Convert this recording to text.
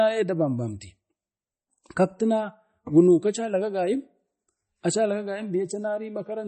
tinayeda bambamti, kak tina wunu kaca laga gayim deye acanari makaranta,